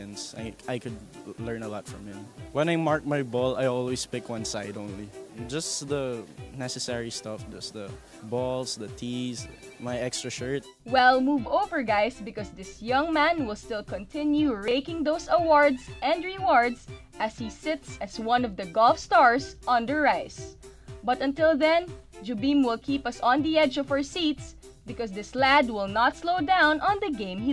I, I could learn a lot from him. When I mark my ball, I always pick one side only. Just the necessary stuff, just the balls, the tees, my extra shirt. Well, move over guys because this young man will still continue raking those awards and rewards as he sits as one of the golf stars on the rise. But until then, Jobim will keep us on the edge of our seats because this lad will not slow down on the game he